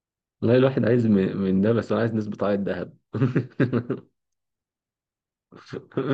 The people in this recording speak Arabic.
والله الواحد عايز م- من ده بس هو عايز نسبة عائد ذهب